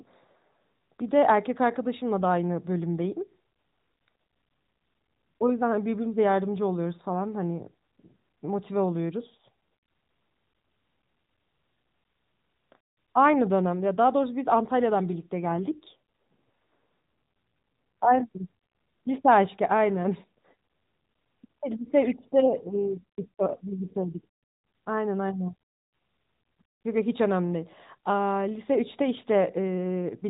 Bir de erkek arkadaşımla da aynı bölümdeyim. O yüzden hani birbirimize yardımcı oluyoruz falan hani motive oluyoruz. Aynı dönem ya daha doğrusu biz Antalya'dan birlikte geldik. Aynen. Lise aşkı aynen. Lise 3'te e, birlikteydik. Aynen aynen. Yok yok hiç önemli değil. Aa, lise 3'te işte e,